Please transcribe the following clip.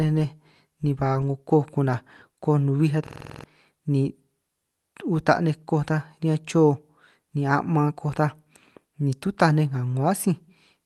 nej nej, ba 'ngo koj ku'naj koj nubij, ataj ni uta' nej koj ta riñan choo ni a'man koj taj ni tutaj nej nga 'ngo atsij,